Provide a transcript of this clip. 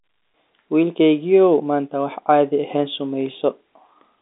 Wilkegiyow manta wax caadi ehen sumeyso.